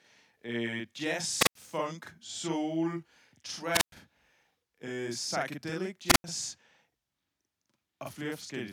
øh, jazz, funk, soul, trap, øh, psychedelic jazz og flere forskellige